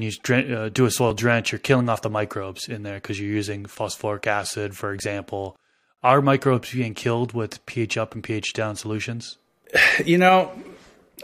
you uh, do a soil drench, you're killing off the microbes in there because you're using phosphoric acid, for example. Are microbes being killed with pH up and pH down solutions? You know,